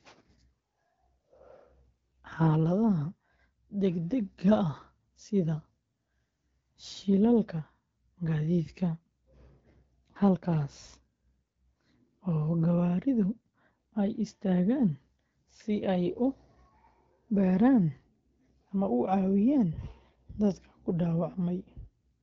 xaaladaha degdegga ah sida shilalka gaadiidka, halkaas oo gawaaridu istaagaan si ay u caawiyaan ama u badbaadiyaan ama u cawiyaaan dadka ku dhaawacmay.